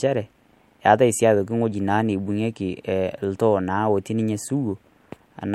nchere, eatai sii aitoki ewueji naibung'ieki oltoo naa oltoo naa otii ninye sugu,